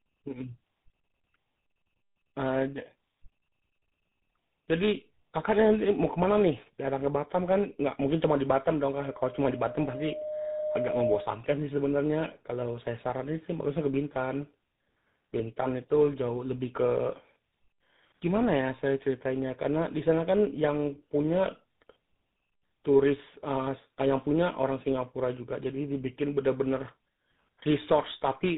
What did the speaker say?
Mm-mm. Eh, j- jadi kakaknya nanti mau kemana nih? Datang ke Batam kan nggak mungkin cuma di Batam dong. Kak. Kalau cuma di Batam pasti agak membosankan sih sebenarnya. Kalau saya saranin sih bagusnya ke Bintan. Bintan itu jauh lebih ke gimana ya saya ceritanya karena di sana kan yang punya turis eh, s- yang punya orang Singapura juga jadi dibikin bener-bener resource tapi